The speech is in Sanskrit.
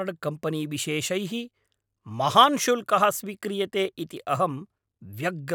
कम्पनी विशेषैः महान् शुल्कः स्वीक्रियते इति अहं व्यग्रः